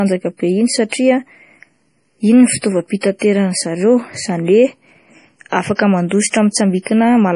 matanjaka be iny satria iny no fitaovam-pitanterany zareo izany hoe afaka mandositra mitsambikina